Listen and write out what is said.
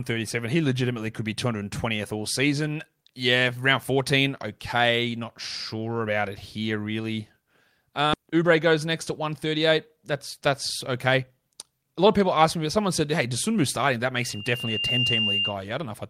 137. He legitimately could be 220th all season. Yeah, round 14, okay. Not sure about it here, really. Um, Oubre goes next at 138. That's that's okay. A lot of people ask me, someone said, hey, Dosunmu starting, that makes him definitely a 10 team league guy. Yeah, I don't know if I